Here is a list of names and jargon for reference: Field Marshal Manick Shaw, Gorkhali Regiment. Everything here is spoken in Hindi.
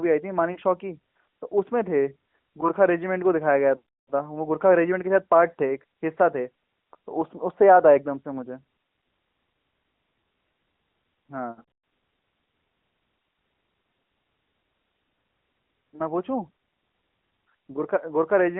आई थी मानिक शॉ की तो उसमें थे गोरखा रेजिमेंट को दिखाया गया था वो गोरखा रेजिमेंट के साथ पार्ट थे एक हिस्सा थे तो उस उससे याद आया एकदम से मुझे हाँ मैं पूछूं गोरखा गोरखा